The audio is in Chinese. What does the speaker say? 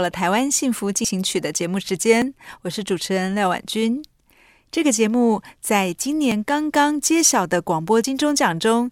了《台湾幸福进行曲》的节目时间，我是主持人廖婉君。这个节目在今年刚刚揭晓的广播金钟奖中